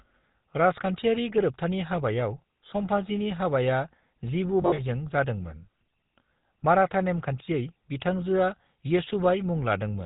राजखान्थियारि गोरोबथानि हाबायाव संभाजीनि हाबाया जिवुबाईजों जादोंमोन; माराठा नेमखान्थियै बिथांजोआ येसुबाई मुं लादोंमोन।